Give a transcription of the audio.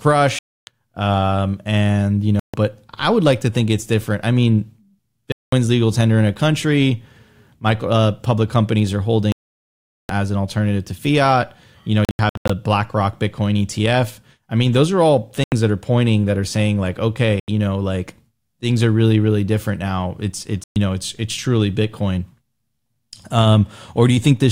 crushed um, and you know but I would like to think it's different I mean Bitcoin's legal tender in a country uh, public companies are holding as an alternative to fiat you know you have the BlackRock Bitcoin ETF I mean, those are all things that are pointing that are saying like, okay, you know, like things are really, really different now. It's it's you know, it's it's truly Bitcoin. Um, or do you think this